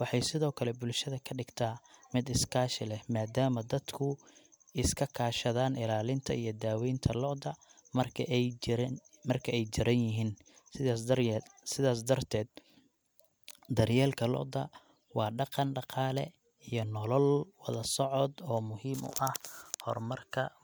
Waxay sidoo kale bulshada ka dhigtaa mid iskaashi leh, maadaama dadku iska kaashadaan ilaalinta iyo daaweynta lo’da marka ay jir,,marka ay jiran yihiin. Sidaas darteed, daryeelka lo’da waa dhaqan, dhaqaale, iyo nolol wada socda oo muhiim u ah horumarka